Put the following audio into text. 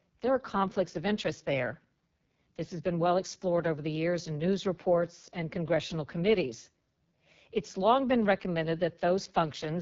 there are conflicts of interest there. This has been well explored over the years in news reports and congressional committees. It's long been recommended that those functions